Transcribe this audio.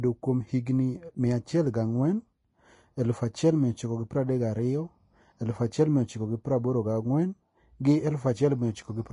kuom higni 104,1932,1984 gi 1996,